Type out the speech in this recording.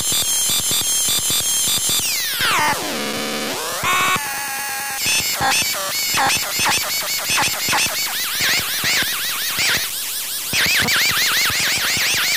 Yeah!